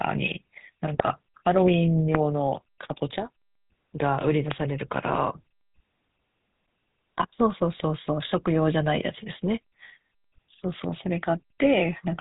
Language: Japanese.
パーに、なんかハロウィン用のカぼチャが売り出されるから、あ、そうそうそうそう、食用じゃないやつですね。そうそう、それ買って、なん